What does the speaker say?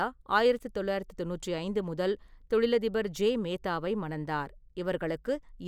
ஆயிரத்து தொள்ளாயிரத்து தொண்ணூற்றி ஐந்து முதல் தொழிலதிபர் ஜே மேத்தாவை மணந்தார், இவர்களுக்கு